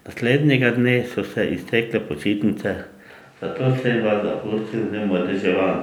Naslednjega dne so se iztekle počitnice, zato sem vas zapustil neomadeževan.